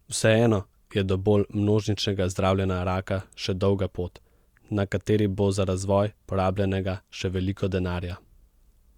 Vseeno je do bolj množičnega zdravljenja raka še dolga pot, na kateri bo za razvoj porabljenega še veliko denarja.